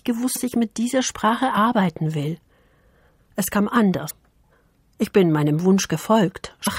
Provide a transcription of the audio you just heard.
gewusst, dass ich mit dieser Sprache arbeiten will. Es kam anders. Ich bin meinem Wunsch gefolgt, Sprache